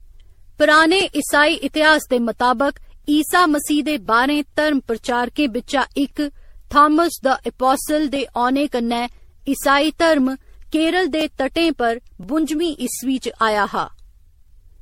पराने ईसाई इतिहास दे मताबक, ईसा मसीह दे बाह्‌रें धर्म प्रचारकें बिच्चा इक थामस द एपासिल दे औने कन्नै ईसाई धर्म केरल दे तटें पर बुंजमीं ईस्वी च आया हा।